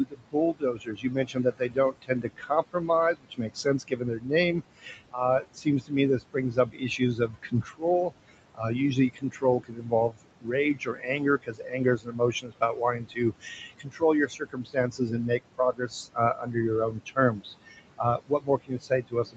the bulldozers. You mentioned that they don't tend to compromise, which makes sense given their name. Uh, seems to me this brings up issues of control. Uh, usually, control can involve rage or anger because anger is an emotion. It's about wanting to control your circumstances and make progress uh, under your own terms. Uh, what more can you say to us about